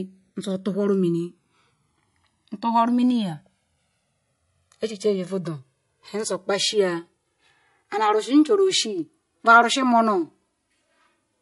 nso otuwhoru mimi ntuwhoru miniyam echuche ndivendu buha nsiakpashia and Arusi nchoru oshee bu Arusi munor